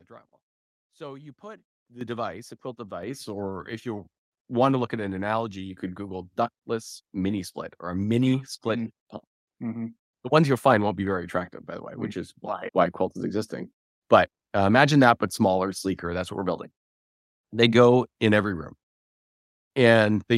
the drywall. So you put the device, a quilt device, or if you want to look at an analogy, you could Google ductless mini split or a mini split mm-hmm. pump. Mm-hmm. The ones you'll find won't be very attractive, by the way, mm. which is why why quilt is existing. But uh, imagine that, but smaller, sleeker. That's what we're building. They go in every room, and they